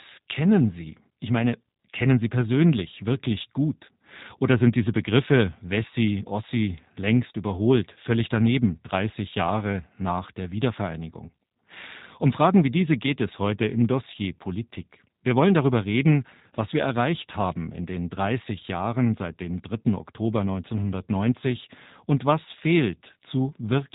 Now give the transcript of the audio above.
kennen Sie? Ich meine, kennen Sie persönlich wirklich gut? Oder sind diese Begriffe Wessi, Ossi längst überholt, völlig daneben, 30 Jahre nach der Wiedervereinigung? Um Fragen wie diese geht es heute im Dossier Politik. Wir wollen darüber reden, was wir erreicht haben in den 30 Jahren seit dem 3. Oktober 1990 und was fehlt zu